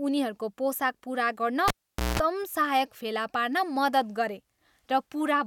उनीहरूको पोसाक पुरा गर्न उत्तम सहायक फेला पार्न मद्दत गरेँ, र पुरा